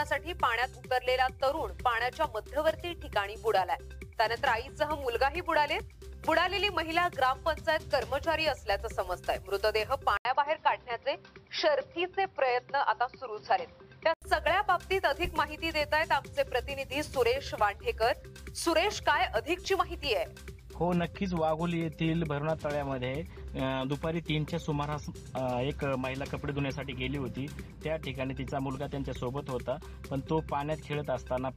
पाण्यात उतरलेला तरुण पाण्याच्या मध्यवर्ती ठिकाणी बुडालाय त्यानंतर आईसह मुलगाही बुडाले बुडालेली महिला ग्रामपंचायत कर्मचारी असल्याचं समजत आहे मृतदेह पाण्याबाहेर काढण्याचे शर्थीचे प्रयत्न आता सुरू झालेत त्या सगळ्या बाबतीत अधिक माहिती देत आहेत आमचे प्रतिनिधी सुरेश वांढेकर सुरेश काय अधिकची माहिती आहे हो नक्कीच वाघोली येथील भरणा तळ्यामध्ये दुपारी तीनच्या सुमारास एक महिला कपडे धुण्यासाठी गेली होती त्या ठिकाणी तिचा मुलगा त्यांच्यासोबत होता पण तो पाण्यात खेळत असताना